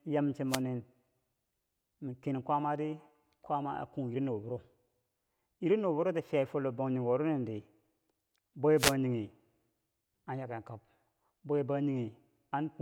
yam chembo nin, ma ken kwaamati, kwaama a kung irin do wuro, irin nubo wuro ti fiyai fo logbangjong ko wuro nindi, bwe banjinghe an yaken kab, bwe bangjinghe an kun